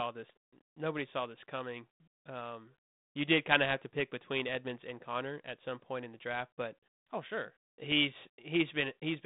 this nobody saw this coming. Um, you did kind of have to pick between Edmonds and Conner at some point in the draft, but oh sure, he's he's been he's